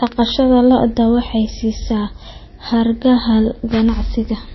Dhaqashada lo'du waxay siisaa hargaha ganacsiga.